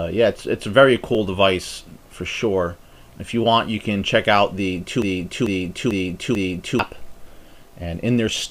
yeah, it's it's a very cool device for sure. If you want, you can check out the two app. And in their